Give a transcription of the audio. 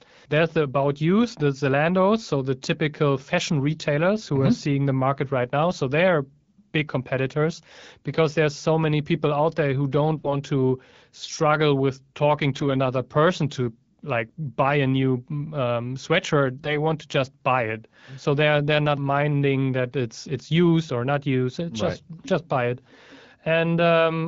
there's the About Use, the Zalandos, so the typical fashion retailers who mm-hmm. are seeing the market right now. So they're big competitors because there's so many people out there who don't want to struggle with talking to another person to like buy a new um, sweatshirt they want to just buy it so they're they're not minding that it's it's used or not used it's just right. just buy it and um,